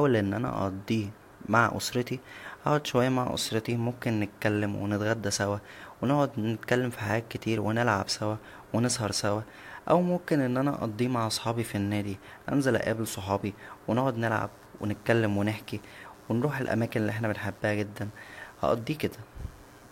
ان انا اقضيه مع اسرتى هعد شويه مع اسرتى ممكن نتكلم ونتغدى سوا و نقعد نتكلم فحاجات كتير ونلعب سوا ونسهر سوا او ممكن ان انا اقضيه مع صحابى فالنادى انزل اقابل صحابى ونقعد نلعب ونتكلم ونحكى و نروح الاماكن اللى احنا بنحبها جدا هقضيه كدا